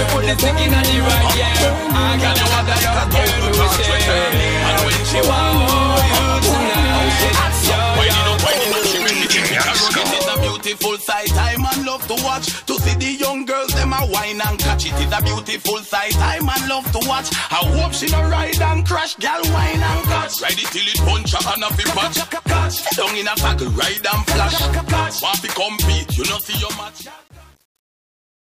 you put the thing in the right, yeah. I got the water, you're a girl who share. Who love to watch. To see the young girls, them a whine and catch It's a beautiful sight. I man love to watch. I hope she no ride and crash. girl. Whine and catch. Ride it till it punch and a fi patch. Catch. Down in a saddle, ride and flash. Catch. Want fi compete? You no see your match. girl. catch, catch, catch,